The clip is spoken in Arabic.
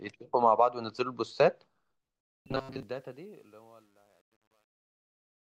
يتفقوا مع بعض وينزلوا البوستات ناخد الداتا دي اللي هو اللي هيقدمه بقى لحد عايز يفتح